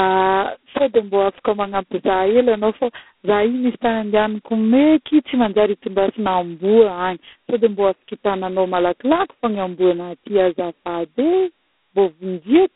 sô de mbô afaka magnampy zah hely anô fô? Zah io misy tany andienako meky tsy manjary hitondrasana amboa agny, sô de mbô afaka itagnanô malakilaky fô i amboa anah ty azafady ee? Mbô vonjeo